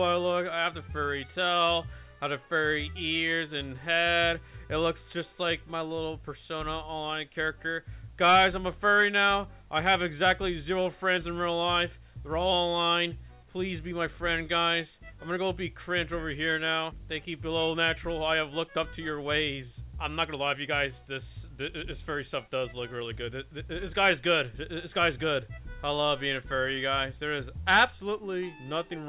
I look. I have the furry tail, I have the furry ears and head. It looks just like my little Persona Online character. Guys, I'm a furry now. I have exactly zero friends in real life. They're all online. Please be my friend, guys. I'm gonna go be cringe over here now. Thank you, below natural. I have looked up to your ways. I'm not gonna lie to you guys. This this furry stuff does look really good. This guy's good. This guy's good. I love being a furry, you guys. There is absolutely nothing